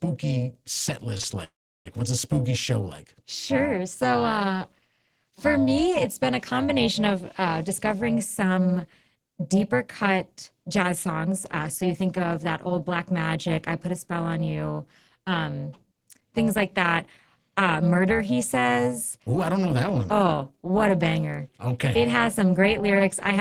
spooky set list like? What's a spooky show like? Sure. So, uh, for me, it's been a combination of uh, discovering some deeper cut jazz songs. Uh, so, you think of that old Black Magic, I Put a Spell on You, um, things like that uh, Murder, he says. Ooh, I don't know that one. Oh, what a banger. Okay. It has some great lyrics. I